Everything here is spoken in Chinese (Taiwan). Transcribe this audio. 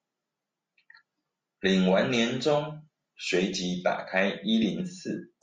領完年終隨即打開一零四